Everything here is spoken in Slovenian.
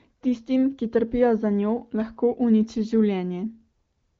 Tistim, ki trpijo za njo, lahko uniči življenje.